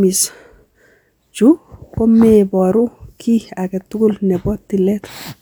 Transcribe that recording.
chuu komeparuu kiy agee tugul nepoo tileet.